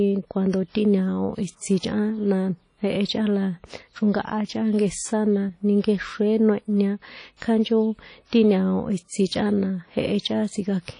cuando ti ñao̱ itsi chꞌán na, jehe chꞌán la chronkaha chꞌán nkesán na ninkexrué noehña, kjánchó ti ñao itsi chꞌán na jehe chꞌán tsikakjín